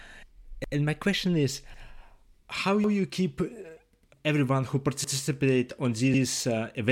And my question is how you keep everyone who participate on these uh,